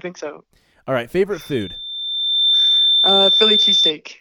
think so. All right. Favorite food? Uh, Philly cheesesteak.